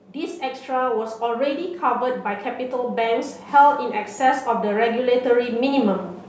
this extra was already covered by capital banks held in excess of the regulatory minimum